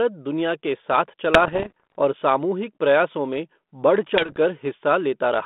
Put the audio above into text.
दुनिया के साथ चला है और सामूहिक प्रयासों में बढ़चढ़ कर हिस्सा लेता रहा